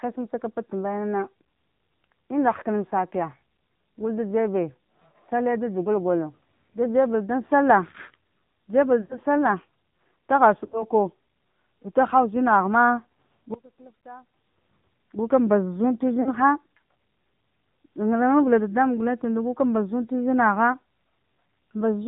ghesamsaka batt tambayana enna ghakananmsakiya gulda jeɓɓe sallah da jugul gulowo da jeɓɓal ɗan sallah jeɓɓel sallah taha sudukowo vita aha uzinahama guka kalfta guka da mbazunta uzinaha langabla dandamban tunɗu gulle guka mbazun tuzinaha